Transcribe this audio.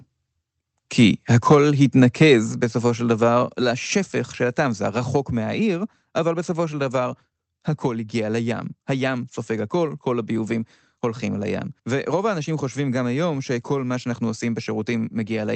כי הכל התנקז בסופו של דבר לשפך של הטמזה, רחוק מהעיר, אבל בסופו של דבר הכל הגיע לים. הים סופג הכל, כל הביובים הולכים לים. ורוב האנשים חושבים גם היום שכל מה שאנחנו עושים בשירותים מגיע